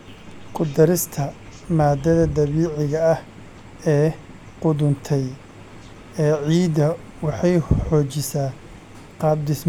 Ku darista maadada dabiiciga ah ee qudhuntay ee ciidda waxay xoojisaa